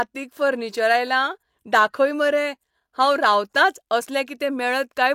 आंतीक furniture आयलां? दाखय मरे. हांव रावतांच असलें कितें मेळत काय